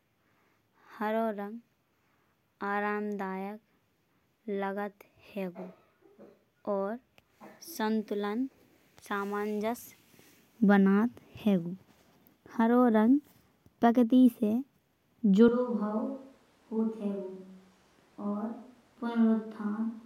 हरी रंग आराम दायक लागत हैंगो। और संतुलन समाजस बनंत हैंगो। हरी रंग प्रकृति से जुड़ो भाव होत हैंगो। और पूर्वोथान,